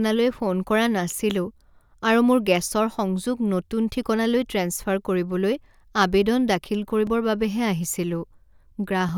আপোনালৈ ফোন কৰা নাছিলো আৰু মোৰ গেছৰ সংযোগ নতুন ঠিকনালৈ ট্ৰেন্সফাৰ কৰিবলৈ আবেদন দাখিল কৰিবৰ বাবেহে আহিছিলো।